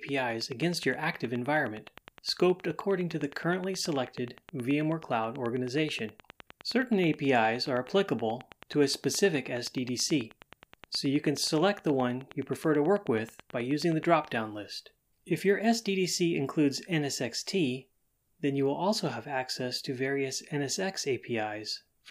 APIs against your active environment, scoped according to the currently selected VMware Cloud organization. Certain APIs are applicable to a specific SDDC, so you can select the one you prefer to work with by using the drop-down list. If your SDDC includes NSX-T, then you will also have access to various NSX APIs from